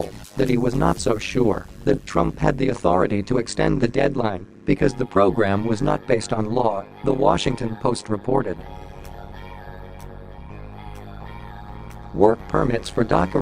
that he was not so sure that Trump had the authority to extend the deadline because the program was not based on law, The Washington Post reported. Work permits for DACA